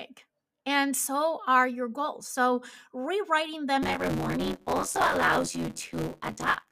and so are your goals. So, rewriting them every morning also allows you to adapt.